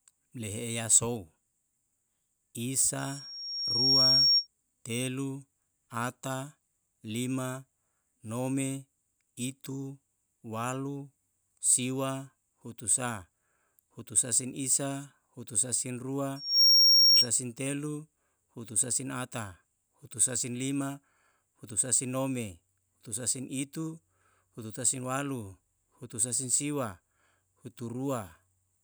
Umle ya sou, isa, rua, telu. ata, lima, nome, itu, walu, siwa, hutusa, hutusa isa, hutusa rua, hutusa telu, hutusa ata, hutusa lima, hutusa nome, hutusa itu, hutusa walu, hutusa siwa, huturua,